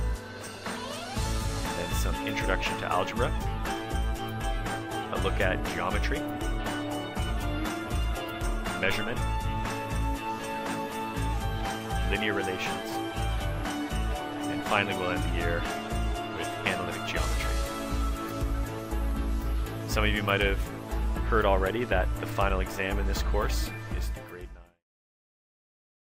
and then some introduction to algebra, a look at geometry, measurement, linear relations. And finally, we'll end the year with analytic geometry. Some of you might have heard already that the final exam in this course is the grade 9 EQAO.